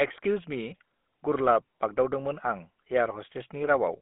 excuse me गुरलाव बागदावदोंमोन आं एयार हस्टेसनि रावआव